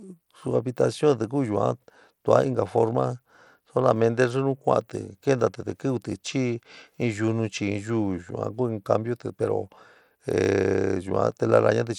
suu kabletaratí noó yua túm níka jonaní sola nuteí kuatí keintatí kúntí kúvet chí in yananchí yua yua kua in cambio tí yua chí telananatí